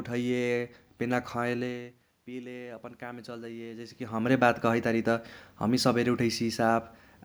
उठैये, बिना खैले, पीले अपन काममे चलजाइये। जैसेकी हमरे बात कहैतारी त, हमीही सबेरे उठैसीई साफ